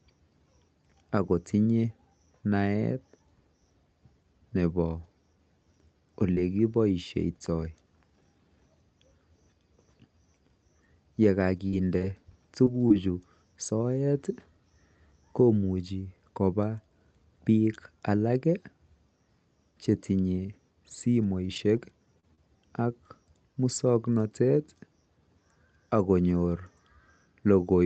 ako tinye naet nebo ole kibaishaitoi ye kakinde tuguuk chuu soet ii komuchii kobaa biik alake chetinyei simoisiek ak musangnatet ak konyoor logoiywek.